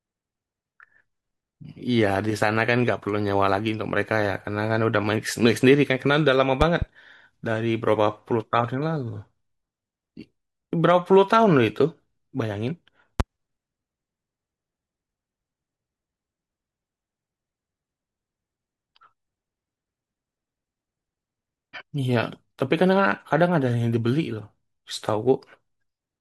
iya di sana kan nggak perlu nyewa lagi untuk mereka ya karena kan udah milik, milik sendiri kan karena udah lama banget dari berapa puluh tahun yang lalu I- berapa puluh tahun loh itu bayangin iya tapi kan kadang kadang ada yang dibeli loh setahu gua